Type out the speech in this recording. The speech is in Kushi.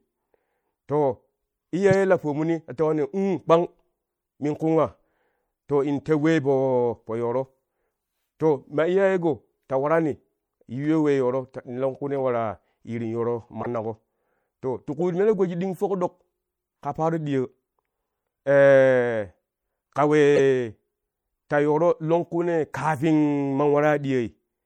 to iyaye la pomuni ta tewani u kpang min kunga to in teu wee poo po yooro to ma iyayeƙo ta warani in yuyyo te yooro longku ye waraa yiru in yooro mannaƙo to ta ku mere goji ɗing foki ɗok ka paaro diyo ka wee ta yooro longkunee kafin man waraa ya ɗiyooi